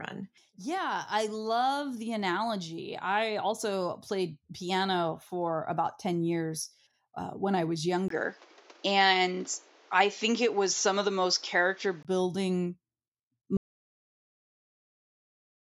run. Yeah, I love the analogy. I also played piano for about 10 years uh, when I was younger. And I think it was some of the most character building